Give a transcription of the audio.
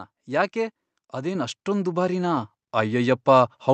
ಯಾಕೆ? ಅದೇನ್ ಅಷ್ಟೊಂದ್ ದುಬಾರಿನಾ? ಅಯ್ಯಯ್ಯಪ್ಪ,